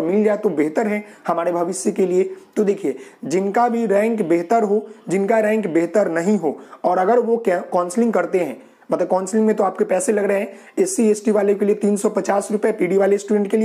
मिल जाए तो बेहतर है हमारे भविष्य के लिए तो देखिए जिनका भी रैंक बेहतर हो जिनका रैंक बेहतर नहीं हो और अगर वो काउंसलिंग करते हैं मतलब काउंसलिंग में तो आपके पैसे लग रहे हैं एस सी वाले के लिए तीन सौ पचास रुपए पी वाले स्टूडेंट के